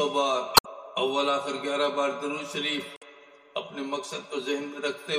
بار اول آخر گیارہ بار درود شریف اپنے مقصد کو ذہن میں رکھتے